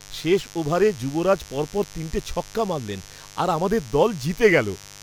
শেষ ওভারে যুবরাজ পরপর তিনটে ছক্কা মারলেন আর আমাদের দল জিতে গেলো।